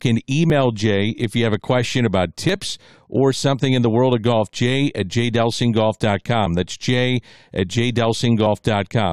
can email Jay if you have a question about tips or something in the world of golf. Jay at jdelsinggolf.com. That's Jay at jdelsinggolf.com.